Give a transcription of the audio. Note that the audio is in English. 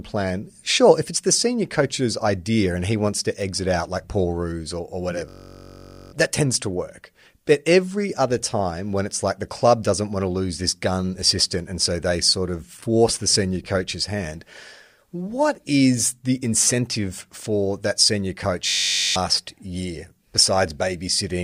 plan, sure, if it's the senior coach's idea and he wants to exit out like Paul Roos or, or whatever, that tends to work. But every other time when it's like the club doesn't want to lose this gun assistant and so they sort of force the senior coach's hand, what is the incentive for that senior coach last year besides babysitting